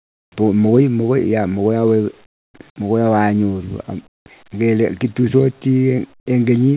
po mokoi mokoi yeah makoi awee mokoi awee anyoru am ngele kituisoti eng kenyit.